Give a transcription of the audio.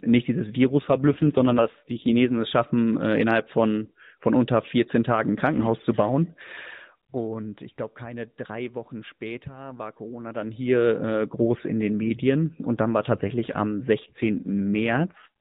nicht dieses Virus verblüffend, sondern dass die Chinesen es schaffen, äh, innerhalb von, von unter 14 Tagen ein Krankenhaus zu bauen. Und ich glaube, keine drei Wochen später war Corona dann hier äh, groß in den Medien. Und dann war tatsächlich am 16. März